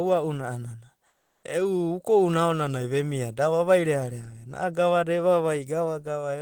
ana'una a'anana e'u, uko'una aonanai vemia da vavairearea vena. A'a gavada evavai, gava gava